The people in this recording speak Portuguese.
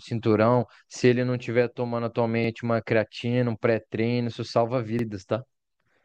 cinturão. Se ele não tiver tomando atualmente uma creatina, um pré-treino, isso salva vidas, tá?